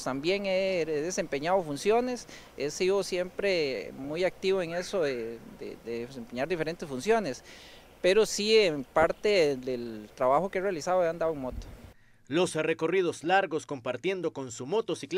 también he, desempeñado funciones, he sido siempre muy activo en eso de desempeñar diferentes funciones, pero sí en parte del trabajo que he realizado he andado en moto. Los recorridos largos compartiendo con su motocicleta